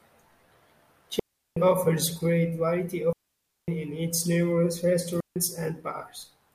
Tyumen offers a great variety of in its numerous restaurants and bars.